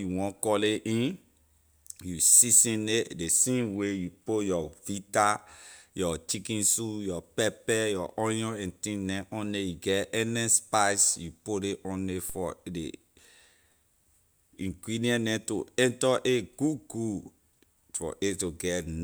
want cut ley in you season nay ley same way you put your vita your chicken sue your pepper your onion and thing neh you get any spice you put ley on ley for ley ingredient neh to enter in it good good for a to get